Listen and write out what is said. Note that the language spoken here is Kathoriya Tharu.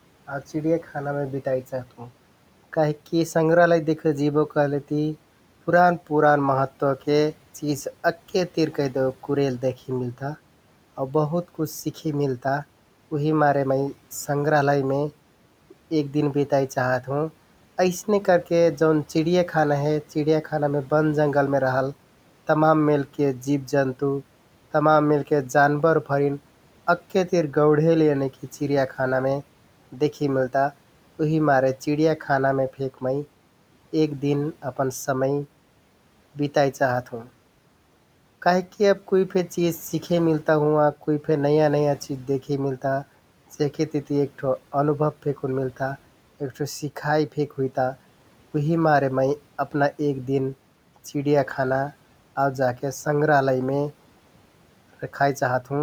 आउ चिडियाखानामे बिताइ चहतुँ काहिककि संग्राहलय देखे जिबो कहलेति पुरान पुरान महत्वके चिझ अक्के तिर कैहदेउ कुरेल देखे मिलता । आउ बहुत कुछ सिखे मिलता उहिमारे मै संग्राहलयमे एक दिन बिताइ चाहाथुँ । अइसने करके जौन चिडियाखाना हे, चिडियाखानामे बन जंगलमे रहल तमाम मेलके जिबजन्तु, तमाम मेलके जानबरभरिन अक्केतिर गौढेल यनिकि चिडियाखानामे देखे मिलता उहिमारे चिडियाखानामे फेक मै एक दिन अपन समय बिताइ चाहाथुँ । काहिकि कुइ फेक चिझ सिखे मिलता हुँवाँ, कुइ फे नयाँ नयाँ चिझ देखे मिलता । जेहके तिति एक ठो अनुभव फेकुन मिलता, एक ठो सिखाइ फेक हुइता उहिमारे मै अपना एक दिन चिडियाखाना आउ जाके संग्राहलयमे रखाइ चाहाथुँ